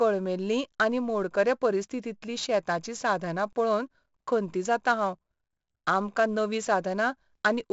कळमेल्लींआनी मोडकरे परिस्थितींतलीं शेताचीं साधनां पळोवन खंती जातां हांव. आमकां नवी साधनां आनी